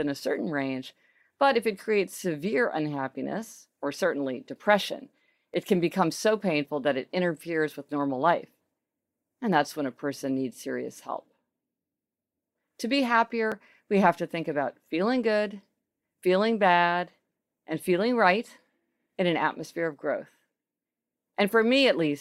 a certain range, but if it creates severe unhappiness, or certainly depression, it can become so painful that it interferes with normal life. And that's when a person needs serious help. To be happier, we have to think about feeling good, feeling bad, and feeling right in an atmosphere of growth. And for me, at least,